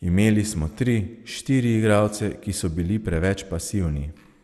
Imeli smo tri, štiri igralce, ki so bili preveč pasivni.